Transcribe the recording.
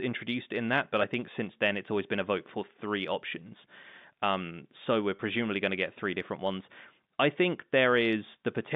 introduced in that, but I think since then it's always been a vote for three options. Um, so we're presumably going to get three different ones. I think there is the